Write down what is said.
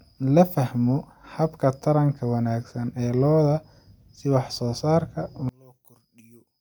wax soo saarka loo korsiyo